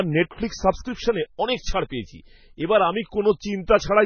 Netflix সাবস্ক্রিপশনে অনেক ছাড় পেয়েছি। এবার আমি কোনও চিন্তা ছাড়াই